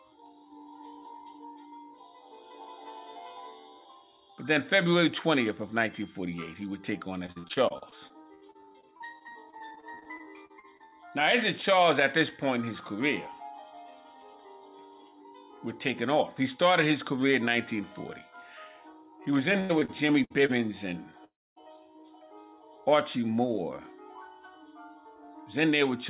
But then February 20th of 1948, he would take on a Charles. Now, Ezzard Charles, at this point in his career, was taking off. He started his career in 1940. He was in there with Jimmy Bivins and Archie Moore. He was in there with